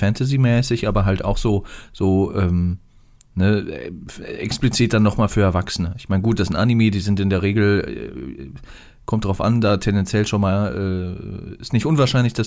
Science-Fantasy-mäßig, aber halt auch so, so ähm, ne, explizit dann nochmal für Erwachsene. Ich meine, gut, das sind Anime, die sind in der Regel, äh, kommt drauf an, da tendenziell schon mal, äh, ist nicht unwahrscheinlich, dass